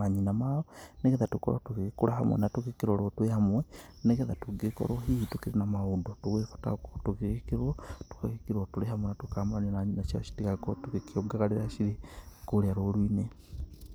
manyina mao nĩ getha tũkorwo tũgĩgĩkũra twĩ hamwe na tũgĩkĩrorwo twĩ hamwe. Nĩ getha tũngĩgĩkorwo hihi tũkĩrĩ na maũndũ tũrabatara gũkorwo tũgĩgĩkĩrwo, tũgagĩkĩrwo tũrĩ hamwe na tũkamũranio na nyina ciao citigakorwo tũgĩkĩongaga rĩrĩa cirĩ kũrĩa rũru-inĩ.